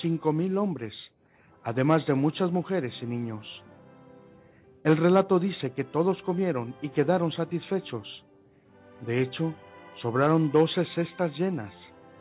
cinco mil hombres, además de muchas mujeres y niños. El relato dice que todos comieron y quedaron satisfechos. De hecho, sobraron doce cestas llenas.